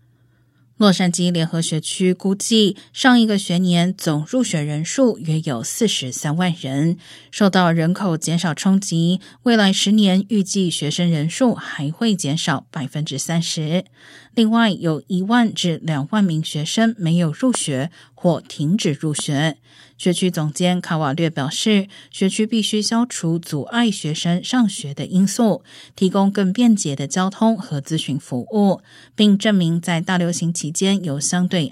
洛杉矶联合学区估计，上一个学年总入学人数约有四十三万人，受到人口减少冲击，未来十年预计学生人数还会减少百分之三十。另外，有一万至两万名学生没有入学。或停止入学。学区总监卡瓦略表示，学区必须消除阻碍学生上学的因素，提供更便捷的交通和咨询服务，并证明在大流行期间有相对